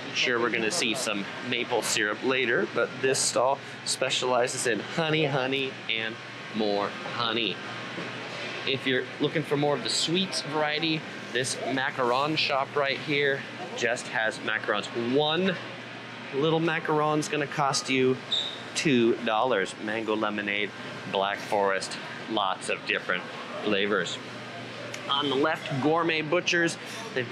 Sure, we're gonna see some maple syrup later, but this stall specializes in honey, honey, and more honey. If you're looking for more of the sweets variety, this macaron shop right here just has macarons. One little macaron's gonna cost you $2. Mango lemonade, black forest, lots of different flavors. On the left, Gourmet Butchers. They've